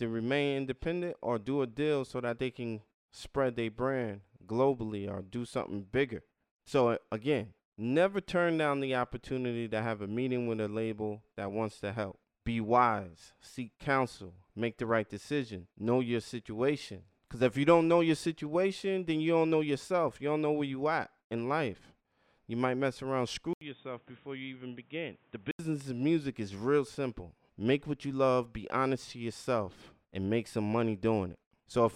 to remain independent or do a deal so that they can spread their brand globally or do something bigger. So again, Never turn down the opportunity to have a meeting with a label that wants to help. Be wise, seek counsel, make the right decision, know your situation. Because if you don't know your situation, then you don't know yourself. You don't know where you at in life. You might mess around, screw yourself before you even begin. The business of music is real simple. Make what you love, be honest to yourself, and make some money doing it. So if